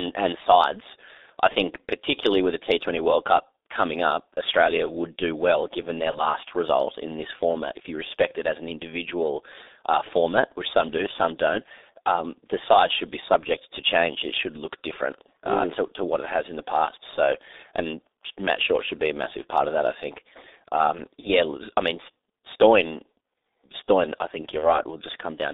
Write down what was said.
and, and sides. I think, particularly with the T20 World Cup coming up, Australia would do well given their last result in this format. If you respect it as an individual uh, format, which some do, some don't, um, the side should be subject to change. It should look different uh, mm. to, to what it has in the past. So, and Matt Short should be a massive part of that, I think. Um, yeah, I mean, Stoin, Stoin, I think you're will just come down